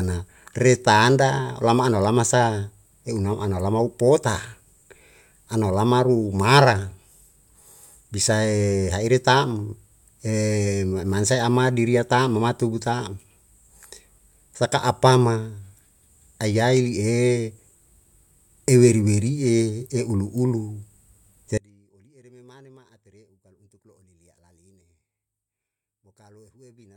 karna retanda lama no lama sa eu nau ana lama upota anau lama ru mara bisae ha'ire tam mansae ama diriya tam mama tugu tam. saka a pama ayai i e eweri wariye e ulu ulu jadi oli'e remi mane ma a tereu kalu untuk lo'o lilia'la leinemo kalu ehue binatang